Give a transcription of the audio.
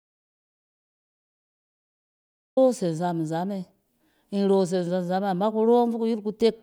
ide se nzam-nzam e nro se nzam-nzam e ama kuro ͻng fi ku yet kutek